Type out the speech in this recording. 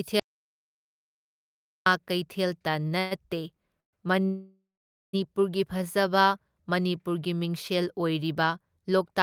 ꯀꯩꯊꯦꯜ ꯀꯩꯊꯦꯜꯇ ꯅꯠꯇꯦ, ꯃꯅꯤꯄꯨꯔꯒꯤ ꯐꯖꯕ ꯃꯅꯤꯄꯨꯔꯒꯤ ꯃꯤꯡꯁꯦꯜ ꯑꯣꯏꯔꯤꯕ ꯂꯣꯛꯇꯥꯛ